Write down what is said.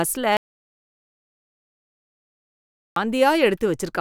பஸ்ல வாந்தியா எடுத்து